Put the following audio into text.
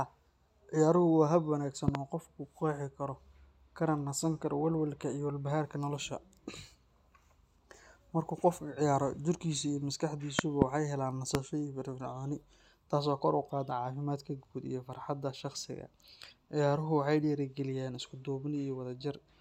ciyaaruhu waa hab wanaagsan oo qofku ku qexi karo kana nasan karo walwalka iyo walbahaarka nolosha. Marka qofku ciyaaro, jirkiisa iyo maskaxdiisuba waxay helaan nasasho iyo firfircooni, taasoo kor u qaadda caafimaadka guud iyo farxadda shakhsiga. Ciyaaruhu waxay dhiirrigeliyaan isku duubni iyo wadajir,